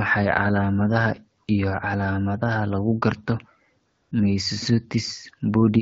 maxay calaamadaha iyo calaamadaha lagu garto myositis body